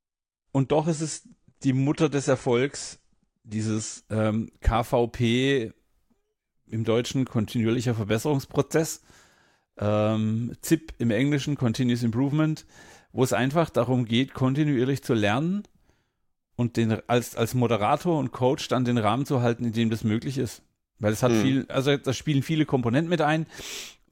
Und doch ist es die Mutter des Erfolgs, dieses ähm, KVP im Deutschen kontinuierlicher Verbesserungsprozess, ähm, ZIP im Englischen Continuous Improvement, wo es einfach darum geht, kontinuierlich zu lernen und den als, als Moderator und Coach dann den Rahmen zu halten, in dem das möglich ist. Weil es hat mhm. viel, also da spielen viele Komponenten mit ein.